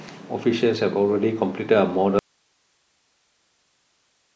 officials have already completed a model agreement